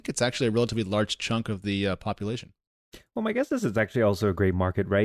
it's actually a relatively large chunk of the uh, population. Well, my guess is it's actually also a great market, right?